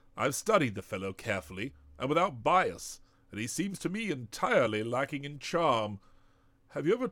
I've studied the fellow carefully, and without bias and he seems to me entirely lacking in charm. Have you ever